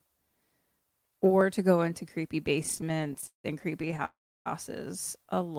or to go into creepy basements and creepy houses